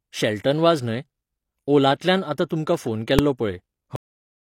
Shelton Vaz न्हय? ओलांतल्यान आत्तां तुमकां फोन केल्लो पळय,